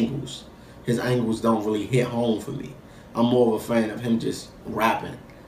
angles. His angles don't really hit home for me. I'm more of a fan of him just rapping.